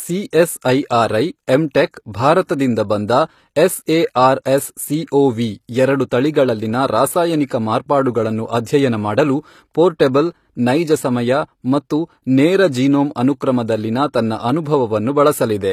CSIR I M tech ಭಾರತದಿಂದ ಬಂದ S A R S C O V ಎರಡು ತಳಿಗಳಲ್ಲಿನ ರಾಸಾಯನಿಕ ಮಾರ್ಪಾಡುಗಳನ್ನು ಅಧ್ಯಯನ ಮಾಡಲು ಪೋರ್ಟಬಲ್, ನೈಜ ಸಮಯ ಮತ್ತು ನೇರ ಜೀನೋಮ್ ಅನುಕ್ರಮದಲ್ಲಿನ ತನ್ನ ಅನುಭವವನ್ನು ಬಳಸಲಿದೆ.